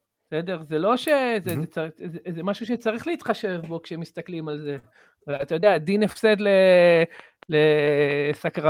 בסדר? זה לא ש... זה, mm-hmm. זה, צר... זה, זה משהו שצריך להתחשב בו כשמסתכלים על זה. הרי אתה יודע, דין הפסד ל... לסקרמנטו